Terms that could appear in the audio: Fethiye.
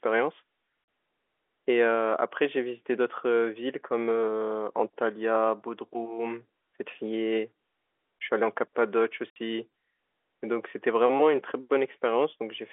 expérience. Et euh, après, j'ai visité d'autres euh, villes comme euh, Antalya, Bodrum, Fethiye. Je suis allé en Cappadoce aussi. Et Donc c'était vraiment une très bonne expérience. Donc j'ai fait